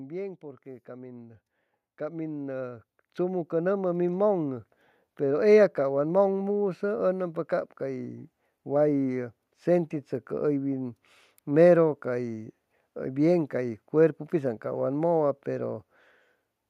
bien pur que ca min ca min tsumucunumu ca mi mug'nu peru ella ca wa mug'musu u numpa ca cay way senti tsucu uywin meru cay uy bien cay cuerpu pitsan ca wa muwa peru